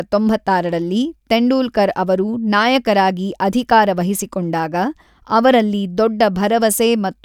ತೊಂಬತ್ತಾರರಲ್ಲಿ ತೆಂಡೂಲ್ಕರ್ ಅವರು ನಾಯಕರಾಗಿ ಅಧಿಕಾರ ವಹಿಸಿಕೊಂಡಾಗ, ಅವರಲ್ಲಿ ದೊಡ್ಡ ಭರವಸೆ ಮತ್ತು